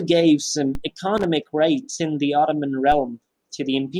gave some economic rights in the Ottoman realm to the